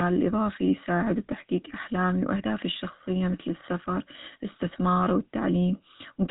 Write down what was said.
الإظافي يساعد بتحقيق أحلامي، وأهدافي الشخصية مثل: السفر، الاستثمار، والتعليم،